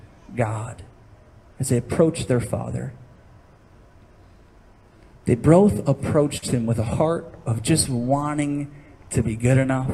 God, as they approached their father, they both approached him with a heart of just wanting to be good enough,